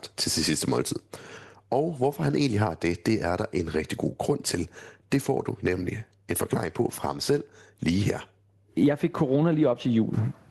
til sit sidste måltid. Og hvorfor han egentlig har det, det er der en rigtig god grund til. Det får du nemlig en forklaring på fra ham selv lige her. Jeg fik corona lige op til jul,